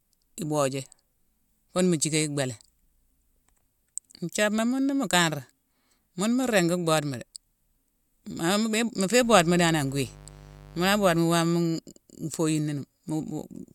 yicki-ibojé. Fone mu thicka yi bhélé. Nthiabma mune ni mu kanrami, mune mu ringi bodemi dé. Ma mu fé bodemi dan an gwiye. Mu la bodemi wama-n-nfoyini ni. Mu-mu